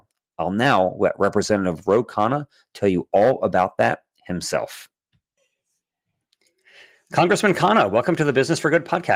I'll now let Representative Ro Khanna tell you all about that himself. Congressman Khanna, welcome to the Business for Good